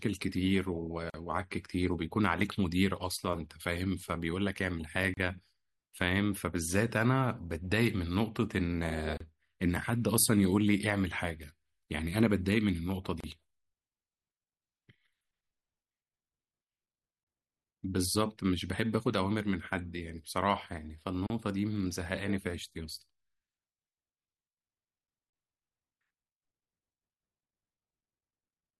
كتير و- وعك كتير وبيكون عليك مدير أصلا أنت فاهم فبيقول لك اعمل حاجة فاهم فبالذات أنا بتضايق من نقطة إن إن حد أصلا يقول لي اعمل حاجة يعني أنا بتضايق من النقطة دي بالظبط مش بحب آخد أوامر من حد يعني بصراحة يعني فالنقطة دي مزهقاني في عيشتي يا اسطى